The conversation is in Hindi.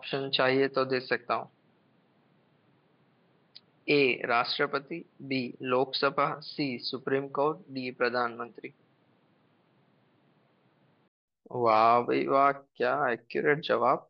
ऑप्शन चाहिए तो दे सकता हूँ ए राष्ट्रपति B Lok Sabha C supreme court D प्रधानमंत्री वाह भाई वाह क्या एक्यूरेट जवाब